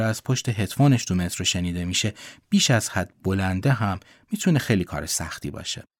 از پشت هدفونش تو مترو شنیده میشه بیش از حد بلنده هم میتونه خیلی کار سختی باشه.